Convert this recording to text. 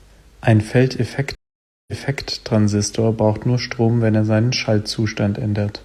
Ein Feldeffekttransistor braucht nur Strom, wenn er seinen Schaltzustand ändert.